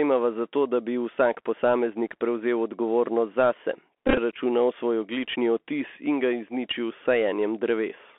zavzemava za to, da bi vsak posameznik prevzel odgovornost zase, preračunal svoj ogljični odtis in ga izničil s sajenjem dreves.